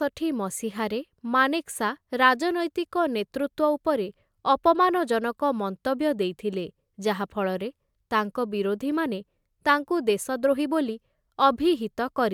ମସିହାରେ, ମାନେକ୍‌ଶା ରାଜନୈତିକ ନେତୃତ୍ୱ ଉପରେ ଅପମାନଜନକ ମନ୍ତବ୍ୟ ଦେଇଥିଲେ, ଯାହାଫଳରେ ତାଙ୍କ ବିରୋଧୀମାନେ ତାଙ୍କୁ ଦେଶଦ୍ରୋହୀ ବୋଲି ଅଭିହିତ